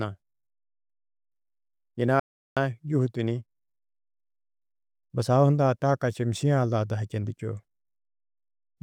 na yina-ã yûhutu ni busahu hundã taaka šêmsia-ã lau dahu čendî čûo,